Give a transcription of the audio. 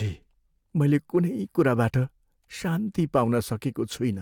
मैले कुनै कुराबाट शान्ति पाउन सकेको छुइनँ।